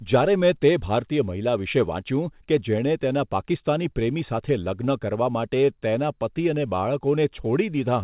જ્યારે મેં તે ભારતીય મહિલા વિશે વાંચ્યું કે જેણે તેના પાકિસ્તાની પ્રેમી સાથે લગ્ન કરવા માટે તેના પતિ અને બાળકોને છોડી દીધાં